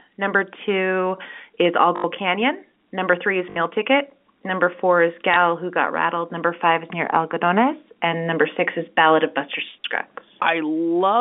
Number two is All Gold Canyon. Number three is Meal Ticket. Number four is Gal Who Got Rattled. Number five is Near Algodones. And number six is Ballad of Buster Scruggs. I love